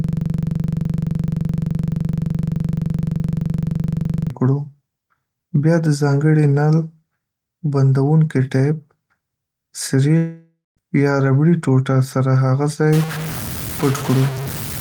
کړو. بیا د ځانګړي نل بندونکي ټیپ، سریخ یا ربړي ټوټه سره هغه ځای پټ کړو،